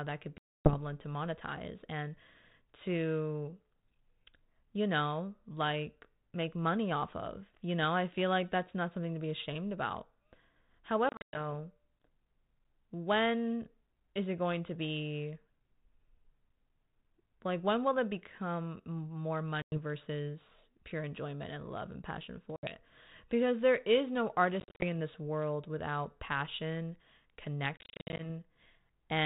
that could problem to monetize and to, you know, like make money off of. You know, I feel like that's not something to be ashamed about. However, though, when is it going to be like when will it become more money versus pure enjoyment and love and passion for because there is no artistry in this world without passion, connection,